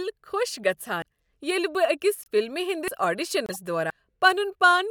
خۄش گژھان ییٚلہ بہٕ أکس فلمہ ہٕندس آڈیشنس دوران پنن پان